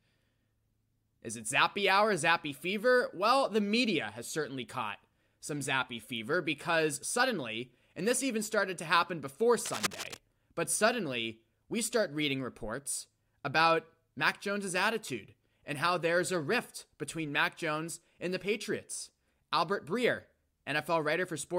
Is it Zappe hour, Zappe fever? Well, the media has certainly caught some Zappe fever because suddenly, and this even started to happen before Sunday, but suddenly we start reading reports about Mac Jones's attitude and how there's a rift between Mac Jones and the Patriots. Albert Breer, NFL writer for Sports